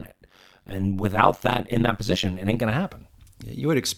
And without that in that position, it ain't going to happen. You would expect